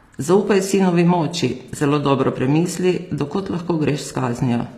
Zaupaj sinovi moči, zelo dobro premisli, do kod lahko greš s kaznijo.